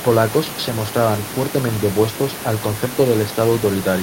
polacos se mostraban fuertemente opuestos al concepto del estado autoritario.